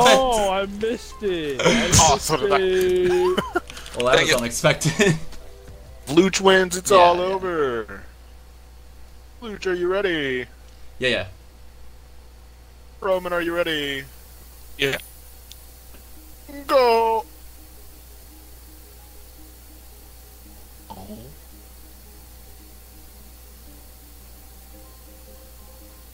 oh, I missed it. I missed oh, so it. well, that was unexpected. Blue twins, it's yeah, all yeah. over. Looch, are you ready? Yeah, yeah. Roman, are you ready? Yeah. Go.